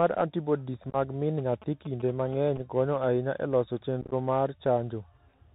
mar antibodies mag min nyathi kinde mang'eny konyo ahinya e loso chenro mar chanjo.